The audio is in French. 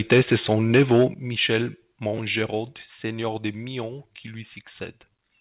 c'est son neveu Michel Mangerod, seigneur de Myon, qui lui succède.